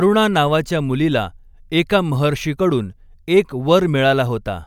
अरूणा नावाच्या मुलीला एका महर्षीकडून एक वर मिळाला होता.